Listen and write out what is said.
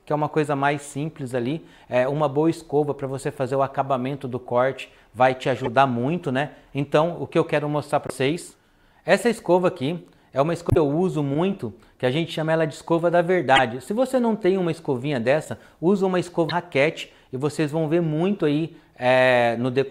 que é uma coisa mais simples ali. É uma boa escova para você fazer o acabamento do corte vai te ajudar muito, né? Então, o que eu quero mostrar para vocês, essa escova aqui, é uma escova eu uso muito, que a gente chama ela de escova da verdade. Se você não tem uma escovinha dessa, usa uma escova raquete e vocês vão ver muito aí é, no